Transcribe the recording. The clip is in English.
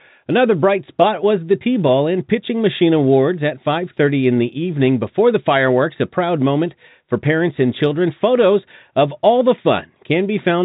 Another bright spot was the T-ball and pitching machine awards at 5:30 in the evening before the fireworks, a proud moment for parents and children. Photos of all the fun can be found